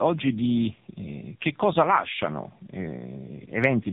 oggi di eh, che cosa lasciano eh, eventi di